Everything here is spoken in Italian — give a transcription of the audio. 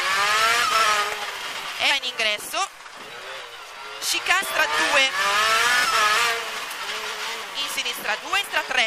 in ingresso chicane destra 2 in sinistra 2 in destra 3